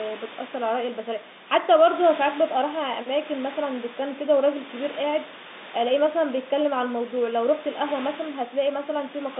وبتأثر على الرأي البشري حتى برضو ساعات ببقى رايحة أماكن مثلا دكان كده وراجل كبير قاعد الاقيه مثلا بيتكلم على الموضوع لو رحت القهوة مثلا هتلاقي مثلا في مقالات